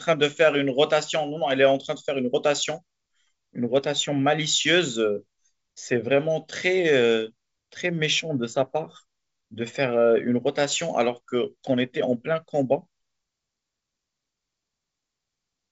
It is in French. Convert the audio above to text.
train de faire une rotation. Non, non, elle est en train de faire une rotation, une rotation malicieuse. Euh, C'est vraiment très, euh, très méchant de sa part de faire euh, une rotation alors que qu'on était en plein combat.